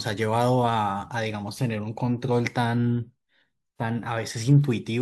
ha llevado a, a, digamos, tener un control tan, tan a veces intuitivo